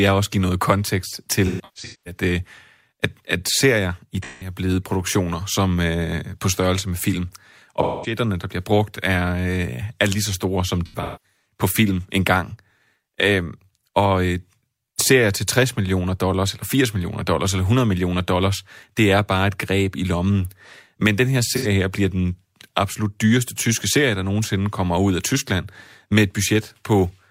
jeg også give noget kontekst til at sige, at... Øh, at, at serier i blevet produktioner som øh, på størrelse med film, og budgetterne, der bliver brugt, er, øh, er lige så store, som de var på film engang. Øh, og øh, serier til 60 millioner dollars, eller 80 millioner dollars, eller 100 millioner dollars, det er bare et greb i lommen. Men den her serie her bliver den absolut dyreste tyske serie, der nogensinde kommer ud af Tyskland, med et budget på